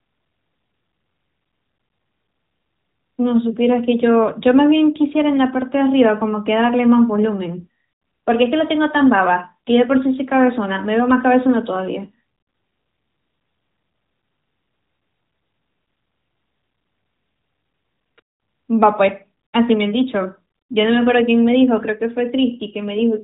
no supieras que yo, yo más bien quisiera en la parte de arriba como que darle más volumen, porque es que lo tengo tan baba, que ya de por sí soy cabezona, me veo más cabezona todavía. Va pues, así me han dicho. Yo no me acuerdo quién me dijo, creo que fue Cristi que me dijo